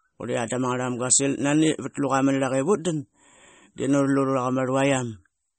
dama ngarmanga qa sil nani vat luqa ma naniraka ivutdan durlu varakama vuaiyam